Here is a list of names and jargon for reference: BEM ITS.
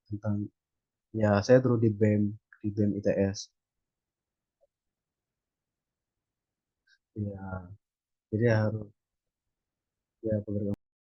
tentang ya saya dulu di BEM di BEM ITS ya jadi harus ya pekerja